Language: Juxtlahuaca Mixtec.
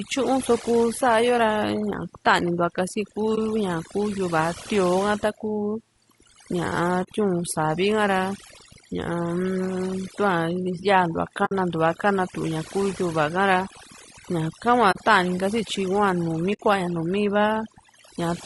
vityuu só kuu sa´yo ra ña tanintua kasi ku ña kuu yuva tío ka taku ña´a tui´n savi ka ra ñaa-m tua yantua kanantua kana tu ñaku yuva ka´ra ña ka hua tani kasi tyi hua numi kua´ña numi iva ña